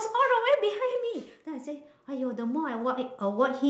all the way behind me then I say !aiyo! the more I avo~ avoid him the